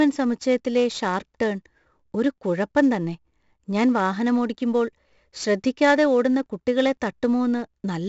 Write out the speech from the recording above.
സമുച്ചയത്തിലെ sharp turn‍ ഒരു കുഴപ്പം തന്നെ, ഞാൻ വാഹനമോടിക്കുമ്പോൾ ശ്രദ്ധിക്കാതെ ഓടുന്ന കുട്ടികളെ തട്ടുമോന്നു നല്ല